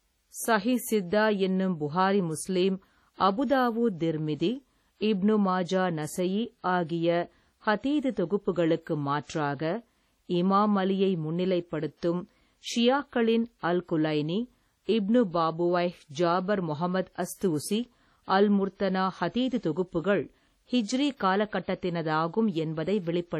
ஸஹிஹ்ஸித்தா என்னும் Bukhari Muslim Abu Dawud Tirmidhi Ibn Majah Nasai ஆகிய ஹதீது தொகுப்புகளுக்கு மாற்றமாக இமாம் அலியை முன்னிலைப்படுத்தும் ஷியாக்களின் அல்குலைனி இப்னு பாபுவைஹ் ஜாபர் மொகமத் அஸ்தூஸி அல்முர்த்தனா ஹதீது தொகுப்புகள் ஹிஜ்ரி காலகட்டத்தினதாகும் என்பதை